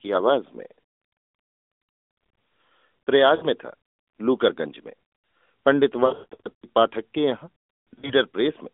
की आवाज में प्रयाग में था लूकरगंज में पंडित वाचस्पति पाठक के यहाँ लीडर प्रेस में